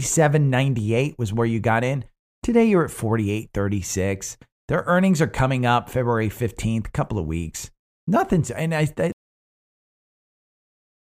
47.98 was where you got in. Today you're at 48.36. Their earnings are coming up February 15th, couple of weeks. Nothing, and I, I